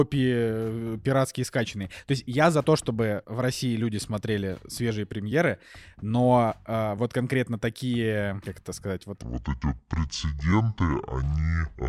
копии э, пиратские скачанные. То есть я за то, чтобы в России люди смотрели свежие премьеры, но э, вот конкретно такие, как это сказать, вот, вот эти вот прецеденты, они...